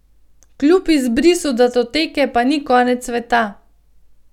Kljub izbrisu datoteke pa ni konec sveta.